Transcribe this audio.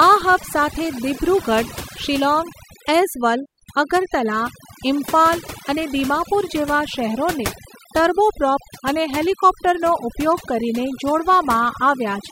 આ હબ સાથે દીબ્રુગઢ, શિલોંગ, ઐઝવલ, અગરતલા, ઇમ્ફાલ અને દીમાપુર જેવા શહેરોને ટર્બોપ્રોપ અને હેલિકોપ્ટરનો ઉપયોગ કરીને જોડવામાં આવ્યા